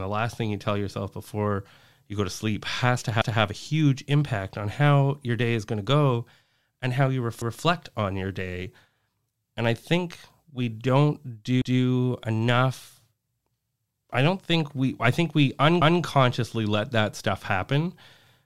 the last thing you tell yourself before you go to sleep has to have a huge impact on how your day is going to go and how you reflect on your day. And I think we don't do enough. I don't think we, I think we unconsciously let that stuff happen.